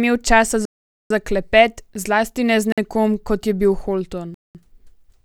imel časa za klepet, zlasti ne z nekom, kot je bil Holton.